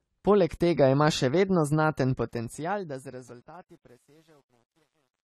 Poleg tega ima še vedno znaten potencial, da z rezultati preseže območje evra.